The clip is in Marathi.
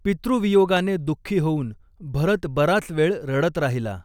पितृवियोगाने दुःखी होऊन भरत बराच वेळ रडत राहिला.